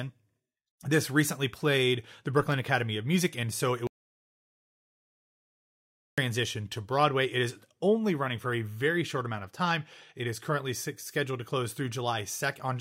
this recently played the Brooklyn Academy of Music, and so it transition to Broadway. It is only running for a very short amount of time. It is currently scheduled to close through July sec on